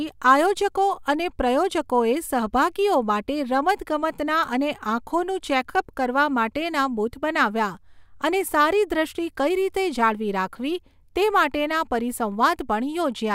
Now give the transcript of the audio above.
આયોજકો અને પ્રયોજકોએ સહભાગીઓ માટે રમતગમતના અને આંખોનું ચેકઅપ કરવા માટેના બૂથ બનાવ્યાં અને સારી દૃષ્ટિ કઈ રીતે જાળવી રાખવી તે માટેના પરિસંવાદ પણ યોજ્યા.